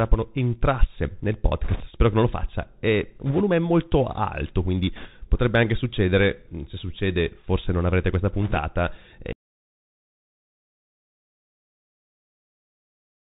trapano entrasse nel podcast, spero che non lo faccia, è un volume molto alto quindi potrebbe anche succedere, se succede forse non avrete questa puntata,